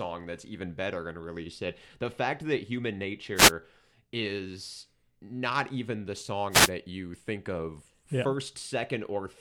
song that's even better and release it. The fact that human nature is not even the song that you think of yeah. first, second, or